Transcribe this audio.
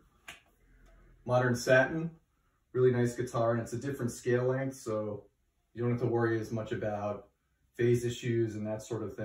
Modern Satin, really nice guitar, and it's a different scale length, so you don't have to worry as much about phase issues and that sort of